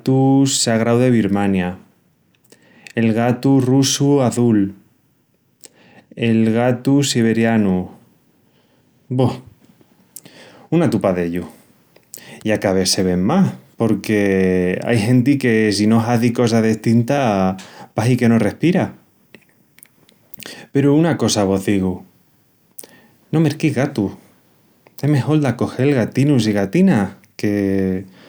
gatu sagrau de Birmania, el gatu russu azul, el gatu siberianu,... bu! una tupa d'ellus i a ca ves se ven más porque ai genti que si no hazi cosa destinta pahi que no respira. Peru una cosa vos digu, no merqueis gatus, es mejol d'acogel gatinus i gatinas que